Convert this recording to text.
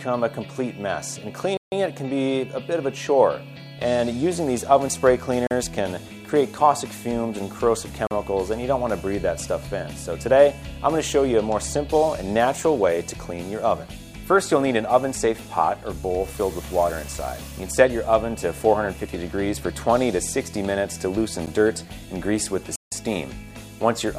become a complete mess, and cleaning it can be a bit of a chore. And using these oven spray cleaners can create caustic fumes and corrosive chemicals, and you don't want to breathe that stuff in. So today, I'm going to show you a more simple and natural way to clean your oven. First, you'll need an oven-safe pot or bowl filled with water inside. You can set your oven to 450 degrees for 20 to 60 minutes to loosen dirt and grease with the steam. Once your